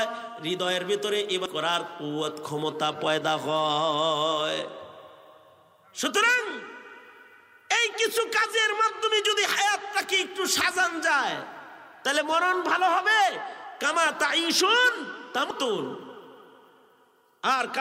হৃদয়ের ভিতরে ইবাদত করার কুয়ত ক্ষমতা পয়দা হয় সুতরাং এই কিছু কাজের মাধ্যমে যদি হায়াতটাকে একটু সাজান যায় তাহলে মরণ ভালো হবে কামা তাই শুন তামুতুন আর